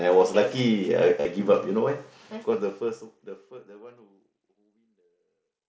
I was lucky I I give up you know why because the first the first the one who win the